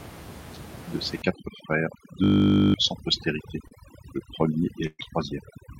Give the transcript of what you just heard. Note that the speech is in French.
De ces quatre frères, deux morts sans postérité, le premier et le troisième.